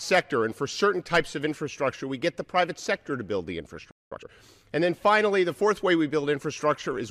sector, and for certain types of infrastructure, we get the private sector to build the infrastructure. And then finally, the fourth way we build infrastructure is